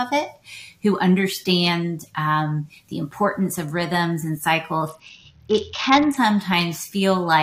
of it, who understand um, the importance of rhythms and cycles, it can sometimes feel like,